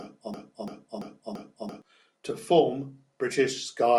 to form British Sky